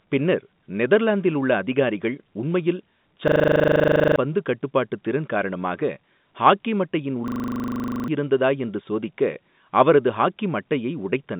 பின்னர், நெதர்லாந்தில் உள்ள அதிகாரிகள் உண்மையில் பந்து கட்டுப்பாட்டுத் திறன் காரணமாக, ஹாக்கி மட்டையின் உள்ளே இருந்ததா என்று சோதிக்க அவரது ஹாக்கி மட்டையை உடைத்தனர்.